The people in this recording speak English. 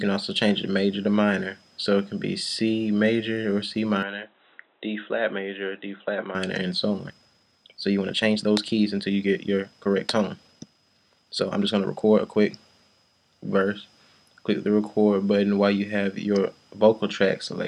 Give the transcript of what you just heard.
can also change it major to minor. So it can be C major or C minor, D flat major or D flat minor, and so on. So you want to change those keys until you get your correct tone. So I'm just going to record a quick verse. Click the record button while you have your vocal track